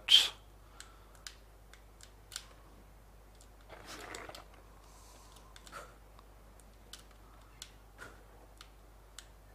grimt.